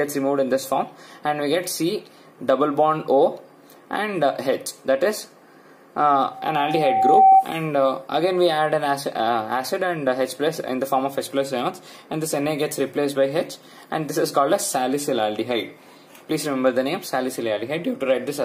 gets removed in this form and we get C double bond O and uh, H that is uh, an aldehyde group and uh, again we add an acid, uh, acid and H plus in the form of H plus ions and this Na gets replaced by H and this is called a salicyl aldehyde. Please remember the name salicyl aldehyde. You have to write this